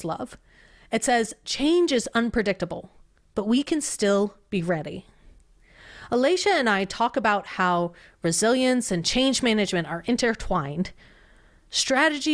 love. It says, Change is unpredictable, but we can still be ready. Alicia and I talk about how resilience and change management are intertwined strategies